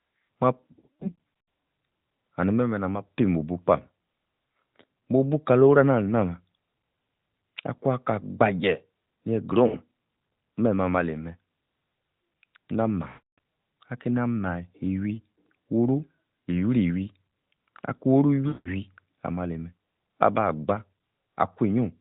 mapuo-ruh and meh-meh, nah-mah, pi-mobu kpah, mobu kalo-ra-nah-nhna-meh, akwuan-ka-gbaje, nie-grown, meh-meh ah-meh ali-meh, nah-mah. akeina-mah iwui, woru-iwuiri-wui, akwo-ru iwriwui, ah-meh ali-meh, abah-gbah, akwi-nyion